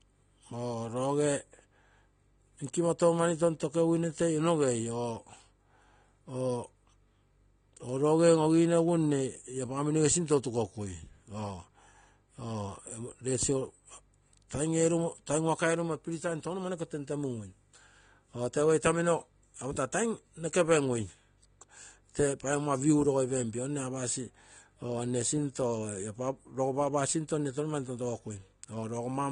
Oo roge akimo tou mani tontokeguine toi onogei oo lose on-oginogu mne ia famili ege sinto otukokui ee sigo taim waka eero gimo fee taim touno ama noko temtemumgui teguo itamino apo taa taim noke opengui tee paigomma piu losoipem pio mee apasi oo nne sinto oo ia logomma papa sinto mne touno mami tontogokui oi logo mma